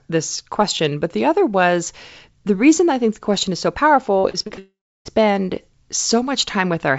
this question. But the other was the reason I think the question is so powerful is because spend so much time with our